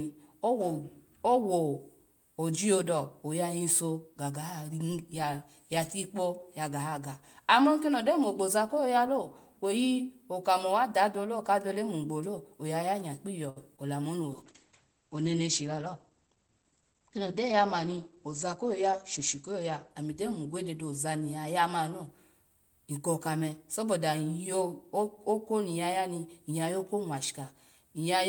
owu owujilo dawu, oya yiso gatikpa yagaga ama ni ogbo zako yoyalo okamo wa da dole oka omu gbo lo oya nya gbiyiho olamuhoni wu neneshi la lo, koni ogyo yamani ozakoyoya shoshi ko yoya kini ny gyo mu gwede dozani nya yamani lo ny koka me saboda okoni yayani nyya yoko nwshika, nyya